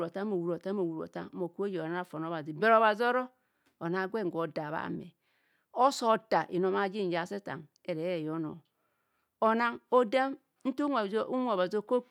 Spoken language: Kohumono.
othaam ohura othaam ohura othaam mma okubho oyua rehon afon obhazi but obhazi oro onoo gwen gwe odaa bhamme osa othaa inome aajen ja sayan ere egono. Onang odaam nta unwe obhazi oku